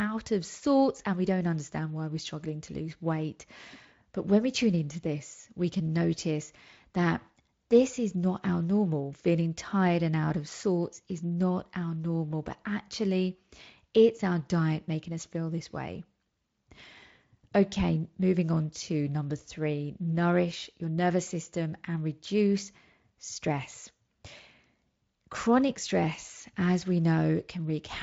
out of sorts, and we don't understand why we're struggling to lose weight. But when we tune into this, we can notice that this is not our normal. Feeling tired and out of sorts is not our normal, but actually, it's our diet making us feel this way. Okay, moving on to number three nourish your nervous system and reduce stress. Chronic stress, as we know, can wreak